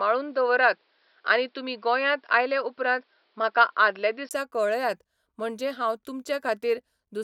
दवरात आनी तुमी गोंयांत आयलें उपरांत म्हाका आदले दीसा कळयात म्हणजे हांव तुमचे खातीर